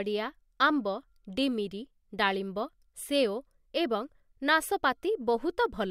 ନଡ଼ିଆ, ଆମ୍ବ, ଡିମିରି, ଡାଳିମ୍ବ, ସେଓ ଏବଂ ନାଶପାତି ବହୁତ ଭଲ